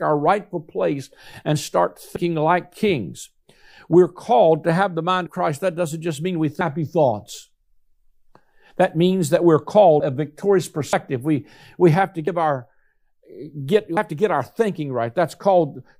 our rightful place and start thinking like kings. We're called to have the mind of Christ. That doesn't just mean we think happy thoughts. That means that we're called a victorious perspective. We, we have to give our get, we have to get our thinking right. That's called